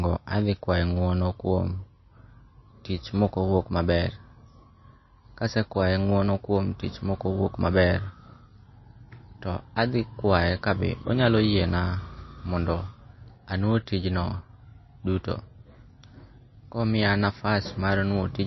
athi kwaye ngu'one kuom tich ma oko wuok maber, kasekwaye ngu'ono kuom tich ma okowuok maber to athi kwaye ka be onyalo yiena mondo anwo tijno duto komiya nafas mar nwo